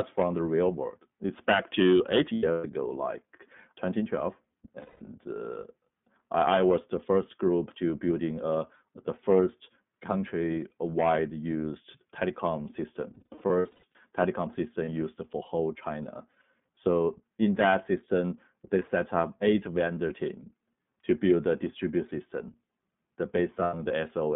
from the real world. It's back to eight years ago, like 2012, and uh, I, I, was the first group to building a uh, the first country-wide used telecom system, the first telecom system used for whole China. So in that system, they set up eight vendor team to build a distribute system based on the